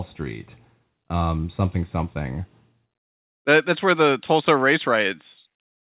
Street, um, something something. That, that's where the Tulsa race riots